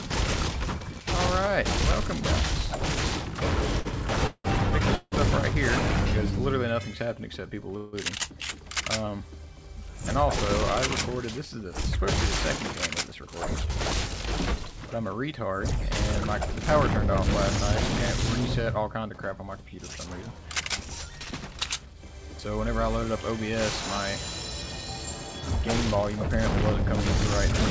Alright, welcome guys. Pick this up right here, because literally nothing's happened except people looting. Um, and also, I recorded, this is the, supposed to be the second game of this recording. But I'm a retard, and my power turned off last night, and not reset all kinds of crap on my computer for some reason. So whenever I loaded up OBS, my game volume apparently wasn't coming through right